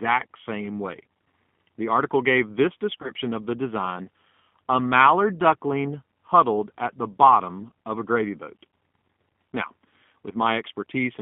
exact same way. The article gave this description of the design a mallard duckling huddled at the bottom of a gravy boat. Now, with my expertise